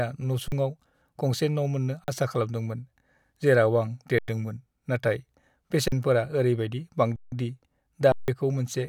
नसुङाव गंसे न' मोन्नो आसा खालामदोंमोन, जेराव आं देरदोंमोन, नाथाय बेसेनफोरा ओरैबायदि बांदों दि दा बेखौ मोनसे